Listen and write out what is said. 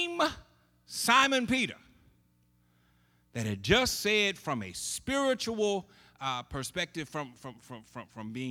Simon Peter that had just said from a spiritual uh, perspective, from, from, from, from, from being